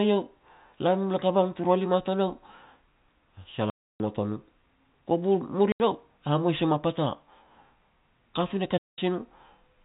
eiau, la mum la ka bang turu walima tanou", ba sia ngot o no, kovi muri nou, hamous em a pata. Katun e kat pasi no,